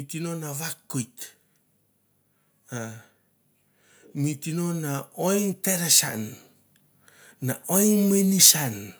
tino na vakoit a mi tino na oin tere san na oin mini san,